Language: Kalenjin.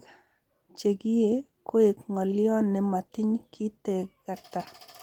che kieei koek ng'olyo ne matiny kitegta.